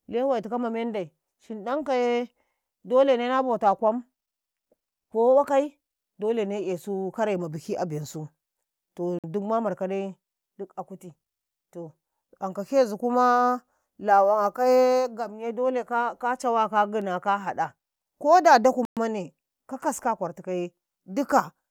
Lewaitika ma mende shinɗan kaye dole nai na bauta kwam ko kwakai dole esu karaima ɗakwaro a bensu to dumma marka dai giɗ a kuti. Anka kezi kuma lawakaye gamye doleine ka cawa ka gina ka haɗa dakuma ne ka kaska a kwartikaye giɗ